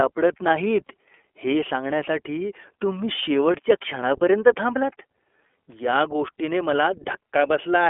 सापडत नाहीत हे सांगण्यासाठी तुम्ही शेवटच्या क्षणापर्यंत थांबलात, या गोष्टीने मला धक्का बसला